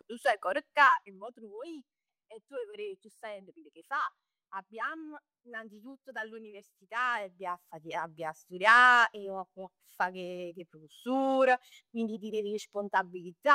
Tu stai ancor cà? Mo te ne vuò ji? E tu 'e verè giustament chell che 'a fa. Abbiamm innanzitutto dall'università, e abbià a faticà, abbià a stureà, avè acchefà cu 'e professur. Quindi ti devi responsabilizzare.